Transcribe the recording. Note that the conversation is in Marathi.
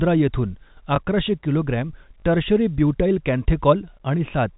येथून अकराशे किलोग्रॅम टर्शरी ब्युटाईलकँथेकॉल आणि सात.